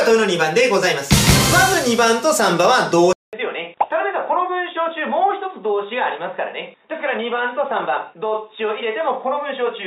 問いの2番でございます。まず2番と3番は動詞ですよね。たださん、この文章中もう一つ動詞がありますからね。ですから2番と3番、どっちを入れてもこの文章中、